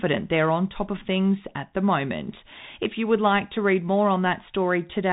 they're on top of things at the moment. If you would like to read more on that story today,